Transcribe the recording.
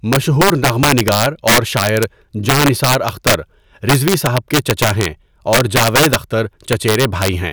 مشہور نغمہ نگار اور شاعر جاں نثار اختر، رضوی صاحب کے چچا ہیں اور جاوید اختر چچیرے بھائی ہیں.